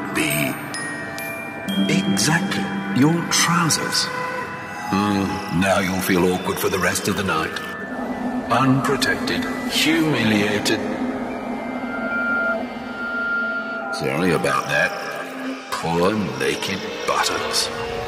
be? Exactly. Your trousers. Mm, now you'll feel awkward for the rest of the night. Unprotected, humiliated. Sorry about that poor naked buttocks.